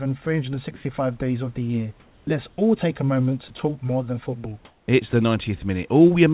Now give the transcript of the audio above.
365 days of the year. Let's all take a moment to talk more than football. It's the 90th minute. All your